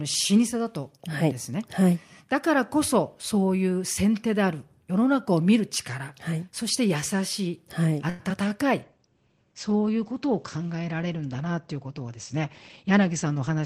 の老舗だと思うんですね、はいはい、だからこそそういう先手である世の中を見る力、はい、そして優しい、温かいそういうことを考えられるんだなということはですね柳さんのお話